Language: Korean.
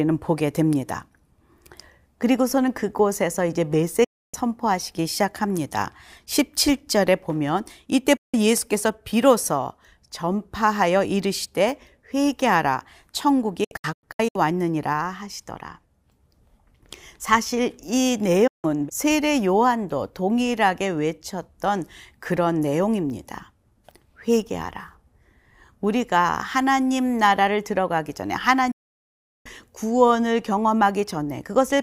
우리는 보게 됩니다. 그리고서는 그곳에서 이제 메시지를 선포하시기 시작합니다. 17절에 보면 이때부터 예수께서 비로소 전파하여 이르시되 회개하라 천국이 가까이 왔느니라 하시더라. 사실 이 내용은 세례 요한도 동일하게 외쳤던 그런 내용입니다. 회개하라. 우리가 하나님 나라를 들어가기 전에 하나님의 구원을 경험하기 전에 그것을